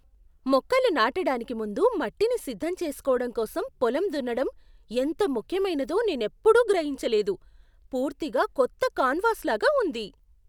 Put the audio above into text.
మొక్కలు నాటడానికి ముందు మట్టిని సిద్ధం చేసుకోవడం కోసం పొలం దున్నడం ఎంత ముఖ్యమైనదో నేనెప్పుడూ గ్రహించలేదు. పూర్తిగా కొత్త కాన్వాస్లాగా ఉంది.